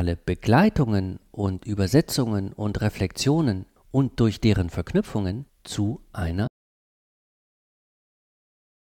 Begleitungen und Übersetzungen und Reflexionen und durch deren Verknüpfungen zu einer